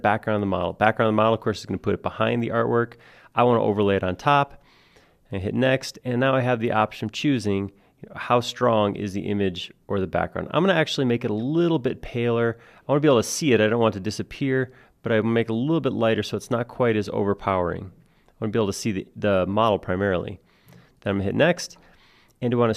background of the model? Background of the model, of course, is going to put it behind the artwork. I want to overlay it on top and hit next. And now I have the option of choosing how strong is the image or the background. I'm going to actually make it a little bit paler. I want to be able to see it. I don't want it to disappear, but I will make it a little bit lighter so it's not quite as overpowering. I want to be able to see the, the model primarily. Then I'm going to hit next. And do I want